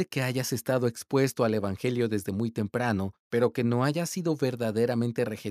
que hayas estado expuesto al Evangelio desde muy temprano, pero que no hayas sido verdaderamente